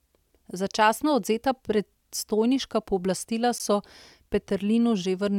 Začasno odvzeta predstojniška pooblastila so Peterlinu že